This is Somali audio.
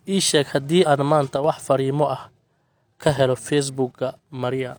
ii sheeg haddii aan maanta wax fariimo ah ka helo facebook-ga maria